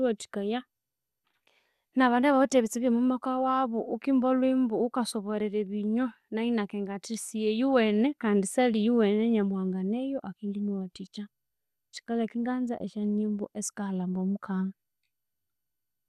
sikathuwathikaya na abandu abawithe ebitsibu omwa maka wabu ghukimba olhwimbo ghukasoborera ebinywa nayu inakenga athi siyo iyuwene sakhi iyuwene kandi nyamuhanga anenayo akimuwathikya kikalheka inganza esya nyimbo esikahalhamba ya nyamuhanga.